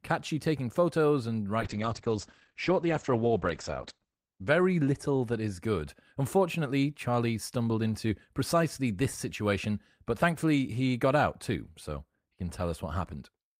catch you taking photos and writing articles shortly after a war breaks out? Very little that is good. Unfortunately, Charlie stumbled into precisely this situation, but thankfully he got out too, so he can tell us what happened.